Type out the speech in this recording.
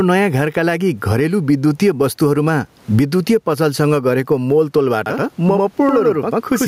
नयाँ घरका लागि घरेलु विद्युतीय वस्तुहरूमा विद्युतीय पसलसँग गरेको मोलतोलबाट म पूर्ण रूपमा खुसी